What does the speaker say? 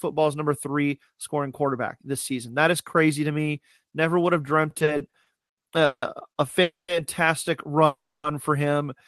football's number three scoring quarterback this season. That is crazy to me. Never would have dreamt it. Uh, a fantastic run for him